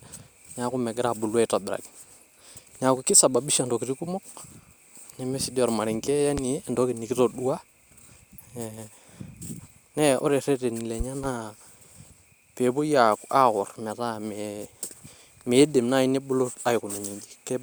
neaku imegira aabulu aitobiraki. Niaku keisababisha ntokitin kumok neme sii dii olmarenge yaani entoki nikitodua. Naa ore irreteni lenye naa pee epuoi aaorr metaa meidim naaji nebulu aikununye inchi keidimi